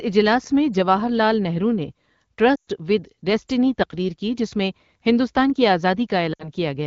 اجلاس میں جواہر لال نہرو نے ٹرِسٹ وِد ڈیسٹنی تقریر کی جس میں ہندوستان کی آزادی کا اعلان کیا گیا۔